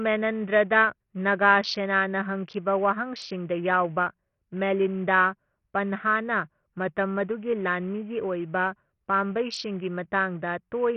ꯃꯦꯅꯟꯗꯔꯗ ꯅꯥꯒꯥꯁꯦꯅꯥꯅ ꯍꯪꯈꯤꯕ ꯋꯥꯍꯪꯁꯤꯡꯗ ꯌꯥꯎꯕ, ꯃꯤꯂꯤꯟꯗꯥ ꯄꯟꯍꯥꯅ ꯃꯇꯝ ꯑꯗꯨꯒꯤ ꯂꯥꯟꯃꯤꯒꯤ ꯑꯣꯏꯕ ꯄꯥꯝꯕꯩꯁꯤꯡꯒꯤ ꯃꯇꯥꯡꯗ ꯇꯣꯏꯅ